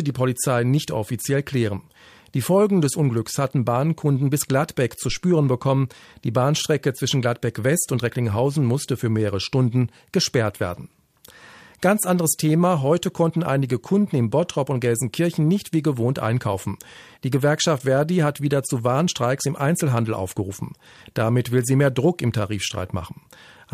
die Polizei nicht offiziell klären. Die Folgen des Unglücks hatten Bahnkunden bis Gladbeck zu spüren bekommen. Die Bahnstrecke zwischen Gladbeck West und Recklinghausen musste für mehrere Stunden gesperrt werden. Ganz anderes Thema. Heute konnten einige Kunden in Bottrop und Gelsenkirchen nicht wie gewohnt einkaufen. Die Gewerkschaft Verdi hat wieder zu Warnstreiks im Einzelhandel aufgerufen. Damit will sie mehr Druck im Tarifstreit machen.